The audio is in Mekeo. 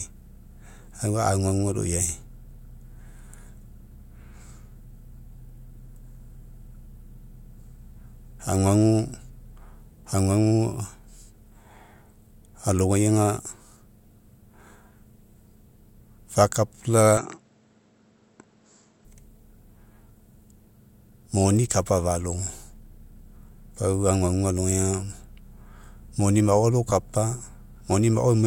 aufa a'aguagu aloiai. Aguagu, aguagu alogai ga, pakapula, moni ikapa falogo, pau aguagu alogaiga, moni mao alokapa, moni mao